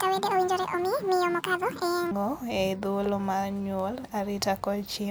wede owinjore omii miyo mokadho e yeng'o e thuolo mar nyuol arita kod chiemo